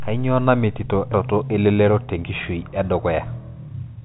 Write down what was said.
Kainyoo namitito erasaroto elelero tenkishui edukuya?